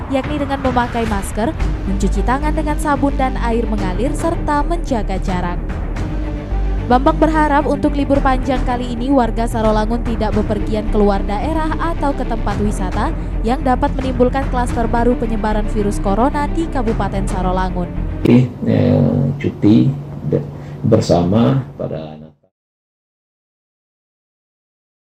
yakni dengan memakai masker, mencuci tangan dengan sabun dan air mengalir serta menjaga jarak. Bambang berharap untuk libur panjang kali ini warga Sarolangun tidak bepergian keluar daerah atau ke tempat wisata yang dapat menimbulkan klaster baru penyebaran virus corona di Kabupaten Sarolangun. Oke, eh, cuti bersama pada Natal dan Tahun Baru dan saat ini